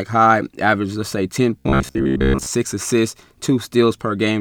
High, averaged let's say 10 points, three rebounds, six assists, two steals per game